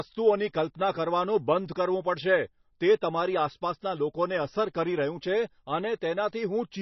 વસ્તુઓની કલ્પના કરવાનું બંધ કરવું પડશે. તે તમારી આસપાસના લોકોને અસર કરી રહ્યું છે અને તેનાથી હું